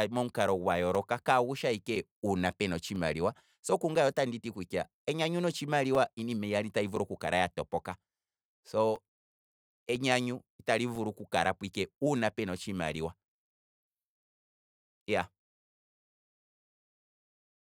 momukalo gwa yooloka kaagushi ike uuna pena otshimaliwa, so, kungaye otandi ti enyanyu notshimaliwa iinima yili iyali tayi vulu kukala ya topoka, so, enyanyu itali vulu ku kalapo ike uuna pena otshimaliwa, iyaa.